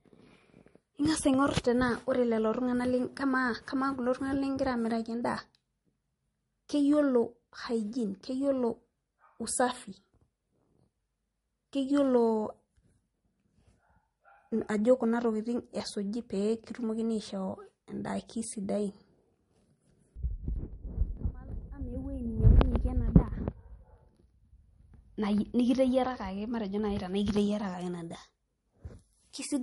ing'as aingor tenaa ore lelo tunganak kama kulo tunganak likigira amiraki edaa keyiolo usafi, keyiolo ajo ore kuna tokitin esuji pee kitumokini aishoo idaikin sidain, ama eweji nikiteyiarakaki matejo duoo naji kiteyiarakaki ena daa